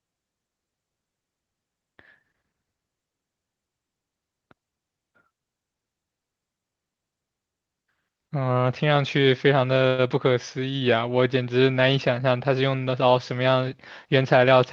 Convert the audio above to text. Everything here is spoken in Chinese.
嗯，听上去非常的不可思议啊，我简直难以想象它是用得到什么样的原材料才